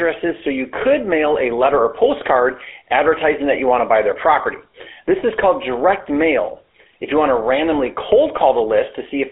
addresses, so you could mail a letter or postcard advertising that you want to buy their property. This is called direct mail. If you want to randomly cold call the list to see if